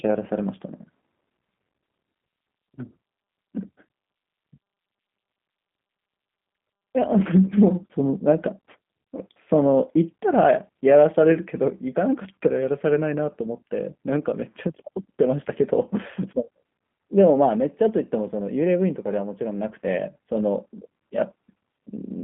ちゃやらされましたね。うん いや、もう、その、なんか、その、行ったらやらされるけど、行かなかったらやらされないなと思って、なんかめっちゃサボってましたけど、そうでもまあ、めっちゃといっても、その幽霊部員とかではもちろんなくて、その、いや、な